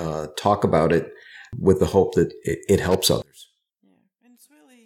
uh, talk about it with the hope that it, it helps others. Yeah. And it's really